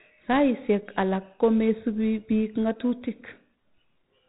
Saisyek alak komesupi piik ng'atutik.